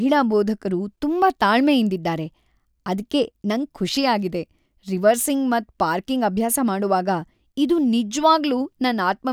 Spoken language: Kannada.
ಮಹಿಳಾ ಬೋಧಕರು ತುಂಬಾ ತಾಳ್ಮೆಯಿಂದಿದ್ದಾರೆ ಅದ್ಕೆ ನಂಗ್ ಖುಷಿ ಆಗಿದೆ. ರಿವರ್ಸಿಂಗ್ ಮತ್ ಪಾರ್ಕಿಂಗ್ ಅಭ್ಯಾಸ ಮಾಡೊವಾಗ ಇದು ನಿಜ್ವಾಗ್ಲೂ ನನ್